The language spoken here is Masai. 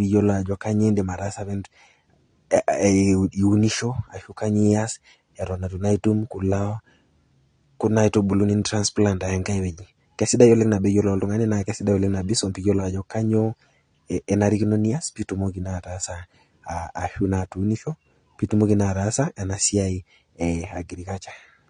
piyoulou ajo kanyoo indim ataasa pee iunisho anaa ias eton itum kulo, kuna aitubulu niintransplant ayaa enkai wueji. Esidai oleng' nabo iyou niyolou oltung'ani naa aisidai oleng' teniyou naaji nisum piidol ajo kainyoo enarikino nias piitumoki naa ataasa ashu naa atuunisho, piitumoki naa ataasa esiai e agirikacha.